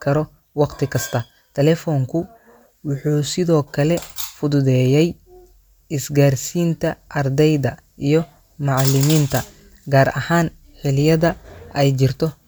karo waqti kasta. Telefoonku wuxuu sidoo kale fududeeyay isgaarsiinta ardayda iyo macallimiinta, gaar ahaan xilliyada ay jirto